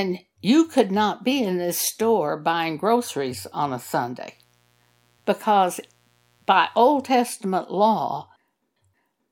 then you could not be in this store buying groceries on a Sunday because by Old Testament law,